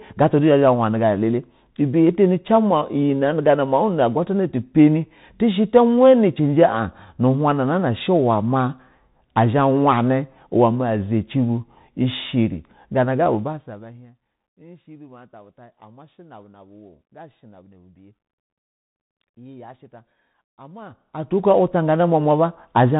ga na ata du ya zha nama ganama elele ibe yatani cin mau na agula tana utupani tish ta wani cijin a nu huna na shɛ uwɛ mɛ a zhɛ a wani ume. Ma izhaci bu ushɛ buna bubiye, ama iyi yashɛ ta, ama atula oko a wuta gana umuma aba a zha